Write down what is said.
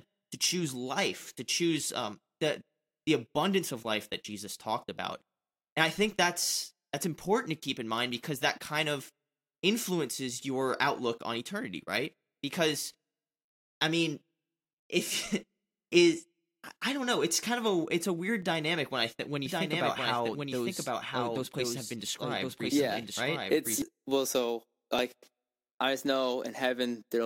to choose life to choose um the the abundance of life that jesus talked about and i think that's that's important to keep in mind because that kind of influences your outlook on eternity right because I mean, if is I don't know. It's kind of a it's a weird dynamic when I th- when you think about how those like, those places have been described recently, yeah. right? It's well, so like I just know in heaven there'll